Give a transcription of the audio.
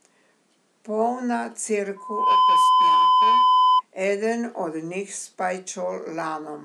Polna cerkev okostnjakov, eden od njih s pajčolanom.